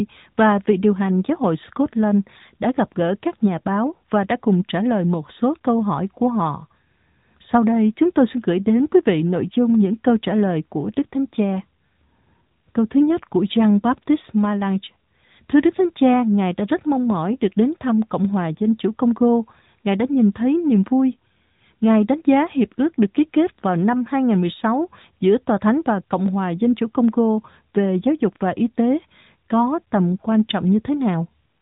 và vị điều hành giáo hội Scotland đã gặp gỡ các nhà báo và đã cùng trả lời một số câu hỏi của họ. Sau đây, chúng tôi xin gửi đến quý vị nội dung những câu trả lời của Đức Thánh Cha. Câu thứ nhất của Jean-Baptiste Malange Thưa Đức Thánh Cha, Ngài đã rất mong mỏi được đến thăm Cộng hòa Dân chủ Congo. Ngài đã nhìn thấy niềm vui. Ngài đánh giá hiệp ước được ký kết vào năm 2016 giữa Tòa Thánh và Cộng hòa Dân chủ Congo về giáo dục và y tế có tầm quan trọng như thế nào?